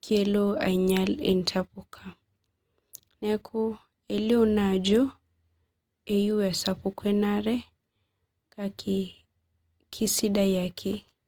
kelo ainyial intapuka neeku elio naa ejo eyieiu esapuku enaare kake keisidai ake